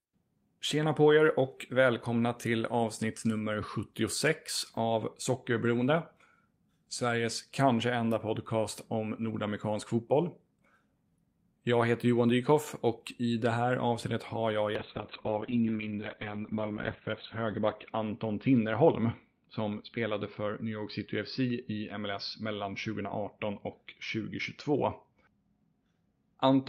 Tjena på er och välkomna till avsnitt nummer 76 av Sockerberoende. Sveriges kanske enda podcast om nordamerikansk fotboll. Jag heter Johan Dykhoff och i det här avsnittet har jag gästats av ingen mindre än Malmö FFs högerback Anton Tinnerholm som spelade för New York City FC i MLS mellan 2018 och 2022. Anton